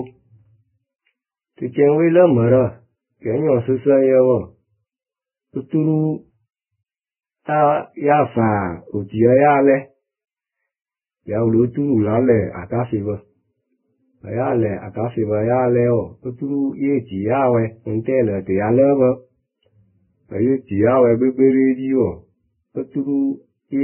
Rɨ cɛŋwe lǝ mǝrǝ. kɛɛnyɔŋsɨsǝŋyǝ wɔɔ oturuu. Yáa, ya fa otuyǝ ya lɛ, wɨ ya wɨ lóo tuuru la lɛ akafɩpǝ Vǝ́ ya lɛ akafɩpǝ ya lɛ wɔɔ, oturu ye tii ya wɛɛ, ŋʊŋtɛɛ lǝǝ tɨ ya lǝ́ǝ pǝ. Vǝ́ ye tii ya wɛɛ kpekpereepi wɔɔ, oturu ye